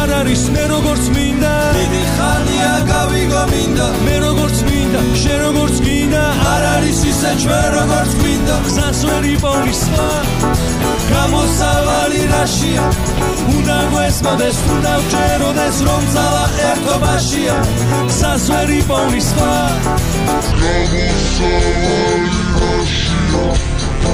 როგორც მინდა დიდი ხანია გავიგო მინდა მე როგორც მინდა შე როგორც გინდა არ არის ისე ჩვენ როგორც მინდა გზასვლი პოლისა გამოსავალი რაშია უნდა გესმოდეს უნდა ვჯეროდეს რომ ძალა ერთობაშია გზასვლი პოლისა გამოსავალი რაშია